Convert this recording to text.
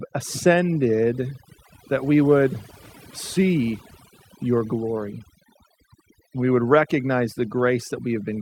ascended, that we would see your glory we would recognize the grace that we have been